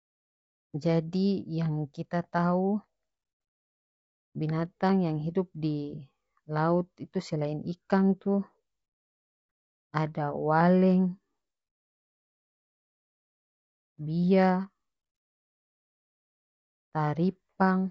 Jadi yang kita tau binatang yang hidup di laut itu selain ikang tu ada waleng bia taripang